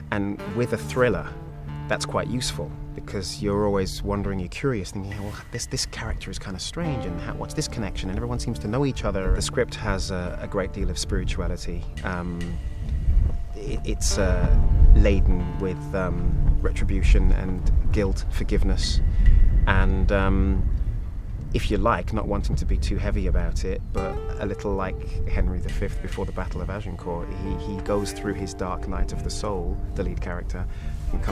And with a thriller, that's quite useful because you're always wondering, you're curious, thinking, well, this, this character is kind of strange and how, what's this connection? And everyone seems to know each other. The script has a, a great deal of spirituality. Um, it, it's uh, laden with um, retribution and guilt, forgiveness, and um, if you like, not wanting to be too heavy about it, but a little like Henry V before the Battle of Agincourt, he, he goes through his dark night of the soul, the lead character, and